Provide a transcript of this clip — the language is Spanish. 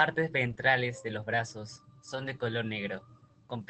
partes ventrales de los brazos son de color negro con